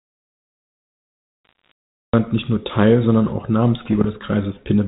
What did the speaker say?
Helgoland nicht nur Teil, sondern auch Namensgeber des Kreises